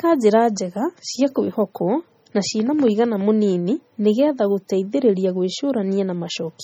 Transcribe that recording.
njĩra njega, cia kwĩhokwo, na cina mũigana mũnini nĩ getha gũteithĩrĩria gwĩcũrania na macokio.